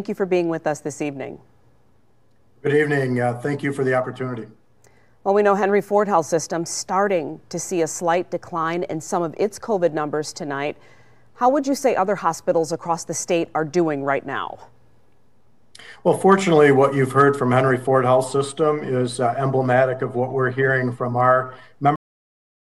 you for being with us this evening. Good evening. Uh, thank you for the opportunity. Well, we know Henry Ford Health System starting to see a slight decline in some of its COVID numbers tonight. How would you say other hospitals across the state are doing right now? Well, fortunately, what you've heard from Henry Ford Health System is uh, emblematic of what we're hearing from our member hospitals